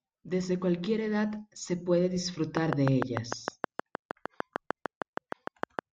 Desde cualquier edad se puede disfrutar de ellas.